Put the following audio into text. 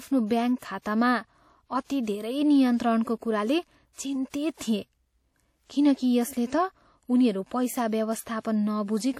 आफ्नो ब्याङ्क खातामा अति धेरै नियन्त्रणको कुराले चिन्तित थिएँ किनकि यसले त उनीहरू पैसा व्यवस्थापन नबुझिकन